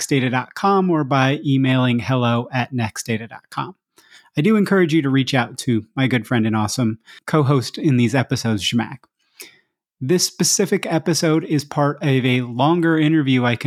nextdata.com or by emailing hello at nextdata.com. I do encourage you to reach out to my good friend and awesome co host in these episodes, Zhamak. This specific episode is part of a longer interview I